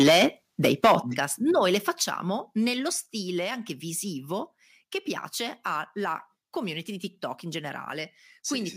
dei podcast. Mm. Noi le facciamo nello stile anche visivo che piace alla community di TikTok in generale. Quindi sì,